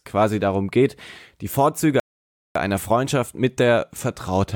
quasi darum geht, die Vorzüge einer Freundschaft mit der Vertrautheit